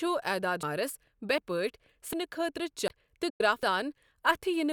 چھُ اعدادٕ شمارس بہتر پٲٹھۍ سمجھنہٕ خٲطرٕ چارٹ تہٕ گرافس سان اتِھہِ یِنہٕ